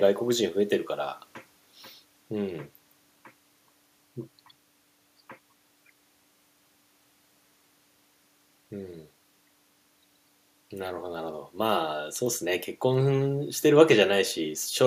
外国人増えてるから。うん。うん。なるほど、なるほど。まあ、そうですね。結婚してるわけじゃないし、将